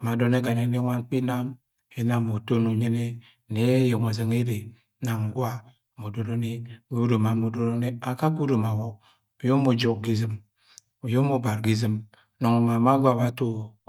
Ma adọn egani nwa nkpi inam. Inam mu uton unyi ni ne eyeng ọzeng ene, nam gwa, mu udoro nù ma uromam mu udoro nu ma uromam mu udoro ni, akake uromo awọ ke̱ umu ujuk ga izɨm, yẹ uniu ubad ga izɨm. Nọ ma gwawo ato